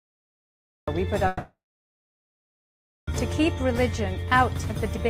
decisions reproductive To keep religion out of the debate